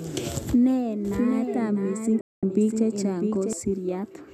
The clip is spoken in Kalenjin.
Ne naat missing bik cheechen ko siriat